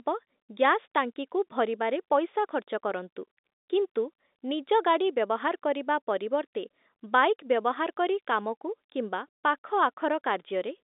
gas ଟ୍ୟାଙ୍କିକୁ ଭରିବାରେ ପଇସା ଖର୍ଚ୍ଚ କରନ୍ତୁ କିନ୍ତୁ ନିଜ ଗାଡ଼ି ବ୍ୟବହାର କରିବା ପରିବର୍ତ୍ତେ ବାଇକ୍ ବ୍ୟବହାର କରି କାମକୁ କିମ୍ବା ପାଖଆଖର କାର୍ଯ୍ୟରେ